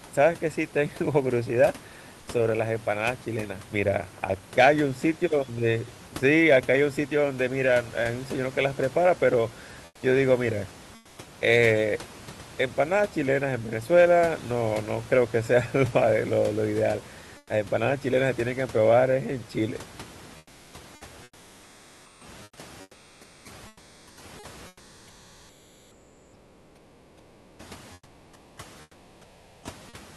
Sabes que sí tengo curiosidad sobre las empanadas chilenas. Mira, acá hay un sitio donde, sí, acá hay un sitio donde, mira, hay un señor que las prepara, pero yo digo, mira, eh, empanadas chilenas en Venezuela, no, no creo que sea lo, ade- lo, lo ideal. Las empanadas chilenas se tienen que probar es en Chile.